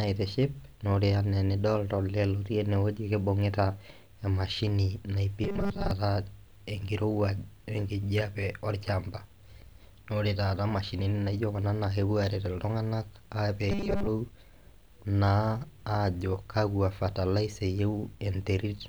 nagira aitiahip na ore ana enidolta olee otii enewueji na kibungita emashini naipima taata enkirowuaj olchmba na ore taata mashinini naijo kuna kepuo aret ltunganak peyiolou na ajobkaakwa fertiliser na eyieu enterit